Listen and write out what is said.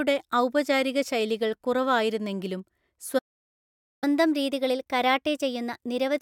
ഔപചാരിക ശൈലികൾ കുറവായിരുന്നെങ്കിലും സ്വന്തം രീതികളിൽ കരാട്ടെ ചെയ്യുന്ന